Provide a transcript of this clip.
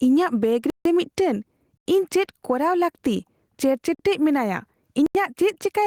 ᱤᱧᱟᱹᱜ ᱵᱮᱜ ᱨᱮ ᱢᱤᱫᱴᱟᱝ ᱾ ᱤᱧ ᱪᱮᱫ ᱠᱚᱨᱟᱣ ᱞᱟᱹᱠᱛᱤᱪᱮᱨᱪᱮᱴᱮᱡ ᱢᱮᱱᱟᱭᱟ ᱾ ᱤᱧᱟᱜ ᱪᱮᱫ ᱪᱮᱠᱟᱭ